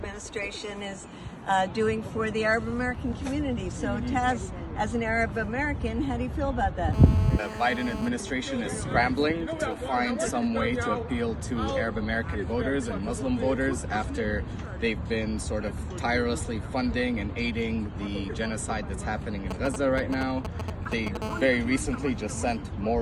administration is uh, doing for the Arab American community. So, mm-hmm. Taz, as an Arab American, how do you feel about that? The Biden administration is scrambling to find some way to appeal to Arab American voters and Muslim voters after they've been sort of tirelessly funding and aiding the genocide that's happening in Gaza right now. They very recently just sent more